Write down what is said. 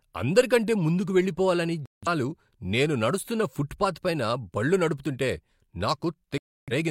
అందరికంటే ముందుకు వెళ్లిపోవాలని జనాలు నేను నడుస్తున్న ఫుట్పాత్పైన బళ్ళు నడుపుతుంటే, నాకు తిక్కరేగింది.